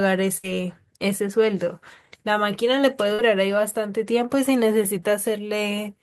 pagar ese, ese sueldo. La máquina le puede durar ahí bastante tiempo y si necesita hacerle